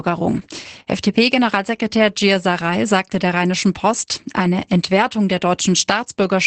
Einbürgerung. FDP-Generalsekretär Gia Sarai sagte der Rheinischen Post, eine Entwertung der deutschen Staatsbürgerschaft